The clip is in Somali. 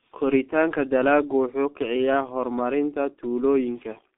Koritaanka dalaggu wuxuu kiciyaa horumarinta tuulooyinka.